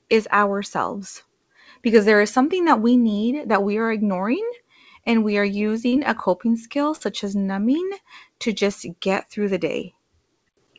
is ourselves because there is something that we need that we are ignoring and we are using a coping skill such as numbing to just get through the day.